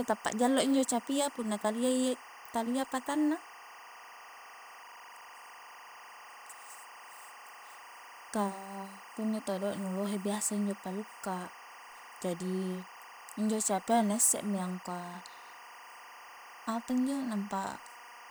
tappa jallo injo capia punna taliai-talia patanna ka kunni todo nu lohe biasa injo palukka jadi injo capia na isse mi angkua apanjo nampa